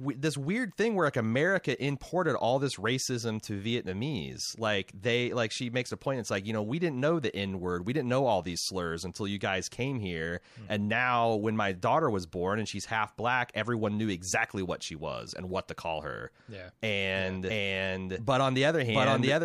w- this weird thing where like America imported all this racism to Vietnamese. Like they like she makes a point. It's like you know we didn't know the N word, we didn't know all these slurs until you guys came here, mm. and now when my daughter was born and she's half black, everyone knew exactly what she was and what to call her. Yeah, and. But on the other hand,